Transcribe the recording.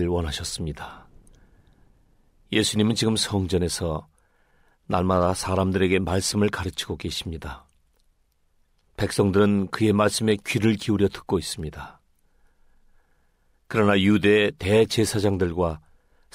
원하셨습니다. 예수님은 지금 성전에서 날마다 사람들에게 말씀을 가르치고 계십니다. 백성들은 그의 말씀에 귀를 기울여 듣고 있습니다. 그러나 유대 대제사장들과